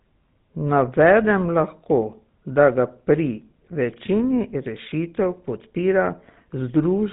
Navedem lahko, da ga pri večini rešitev podpira Združenje